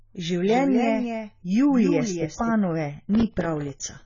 Življenje Julije Stepanove ni pravljica.